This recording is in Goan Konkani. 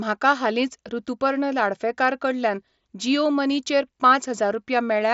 म्हाका हालींच ऋतुपर्ण लाडफेकार कडल्यान जीयो मनी चेर पाच हजार रुपया मेळ्ळ्यात?